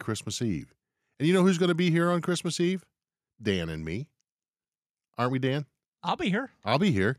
Christmas Eve. And you know who's going to be here on Christmas Eve? Dan and me. Aren't we, Dan? I'll be here. I'll be here.